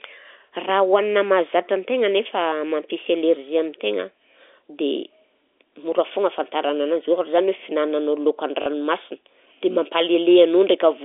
Raha hohanina mahazatra an-tegna nefa mampisy alerzia amitegna dia mora foagna ahafantarana ananjy ohatra zany hoe fihinananao lôkan-dranomasina, dia mampalailay anao ndraika vao